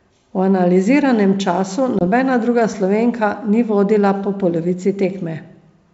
V analiziranem času nobena druga Slovenka ni vodila po polovici tekme.